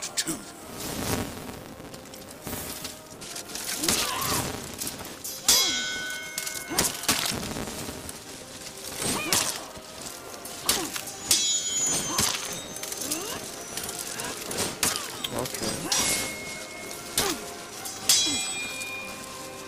two. Okay.